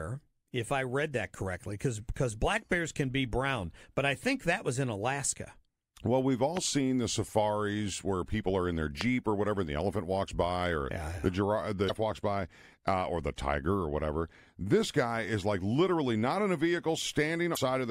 if I read that correctly, because because black bears can be brown, but I think that was in Alaska. Well, we've all seen the safaris where people are in their jeep or whatever, and the elephant walks by, or yeah, yeah. The, the walks by, uh, or the tiger or whatever. This guy is like literally not in a vehicle, standing side of